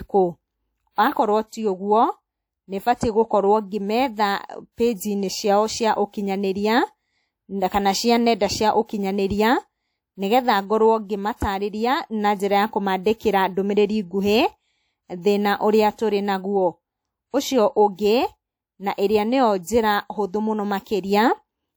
ũrĩkũ, akorwo tiũguo nĩbatiĩ gũkorwo ngĩmetha pagi-inĩ ciao cia ũkinyanĩria, kana cia nenda cia ũkinyanĩria, nĩ getha ngorwo ngĩmatarĩria, na njĩra ya kũmandĩkĩra ndũmĩrĩri nguhĩ, thĩna ũrĩa tũrĩ naguo, ũcio ũngĩ, na ĩrĩa nĩyo njĩra hũthũ mũno makĩria,